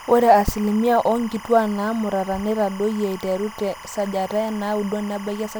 ore asilimia oonkituaak naamurata netadoyie aiteru te 9% nebaiki